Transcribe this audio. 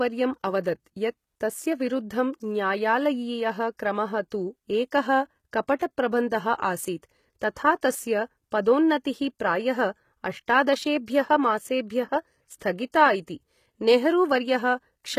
वर्यं अवदत् यत् तस्य विरुद्धं न्यायालयीयः क्रमः तु एकः कपटप्रबन्धः आसीत्, तथा तस्य पदोन्नतिः प्रायः अष्टादशेभ्यः मासेभ्यः स्थगिता इति, नेहरू वर्यः